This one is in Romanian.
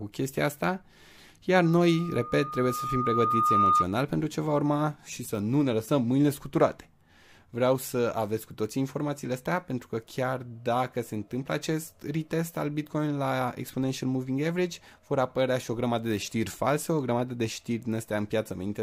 chestia asta iar noi, repet, trebuie să fim pregătiți emoțional pentru ce va urma și să nu ne lăsăm mâinile scuturate. Vreau să aveți cu toții informațiile astea pentru că chiar dacă se întâmplă acest retest al Bitcoin la Exponential Moving Average, vor apărea și o grămadă de știri false, o grămadă de știri din astea în piață minte